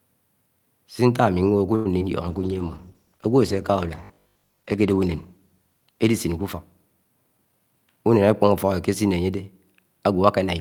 Nside onták ámi-nwoho ke unen Ilichoke. uyíemọ ñdé ké áwọ ásẹaká urua akéděp únén elisin kufọk Unen akpọñg ufók ékésine Ayede aguọ akenna